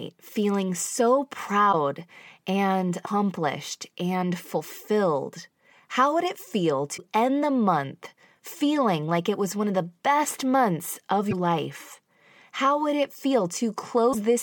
feeling so proud and accomplished and fulfilled? How would it feel to end the month feeling like it was one of the best months of life? How would it feel to close this